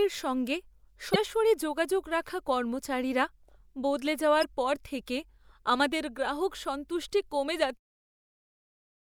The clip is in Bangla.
সঙ্গে সরাসরি যোগাযোগ রাখা কর্মচারীরা বদলে যাওয়ার পর থেকে আমাদের গ্রাহক সন্তুষ্টি কমে যাচ্ছে দেখে হতাশ লাগছে।